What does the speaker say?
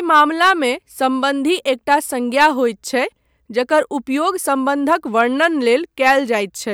मामलामे सम्बन्धी एकटा संज्ञा होयत छै जकर उपयोग सम्बन्धक वर्णन लेल कयल जायत छै।